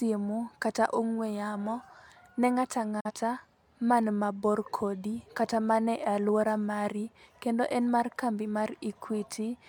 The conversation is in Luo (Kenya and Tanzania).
simu kata ong'we yamo neng'ata ng'ata man mabor kodi, kata mane aluora mari, kendo en mar kambi mar Equity